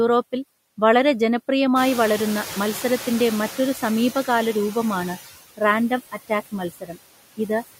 യൂറോപ്പിൽ വളരെ ജനപ്രിയമായി വളരുന്ന മത്സരത്തിൻ്റെ മറ്റൊരു സമീപകാല രൂപമാണ് റാൻഡം അറ്റാക്ക് മത്സരം, ഇത്